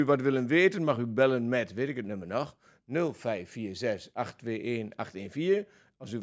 wat willen weten, mag u bellen met, weet ik het nummer nog, 0546-821-814. Als u